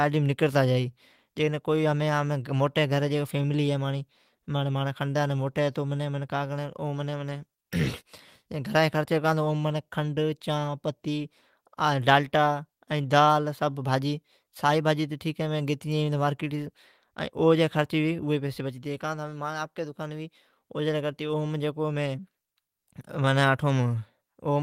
سائڈیم نکرتا جائی۔ ھمیں موٹی گھر ھی، فیملی ھی مانڑی، مانڑی خاندان ھی موٹی تو اوم منی کھنڈ چانھ پتی ڈالٹا دال سبھ بھاجیا کھپی، سائی بھاجی تو ٹھیک ھی، گیتی جائیں مارکیٹی سوں، او جا خرچ ھوی، او جی پئسی بچتی جائی۔ کاں تو مانجی اپکی دکان ھوی۔ اجی لی کرتی اٹھو مین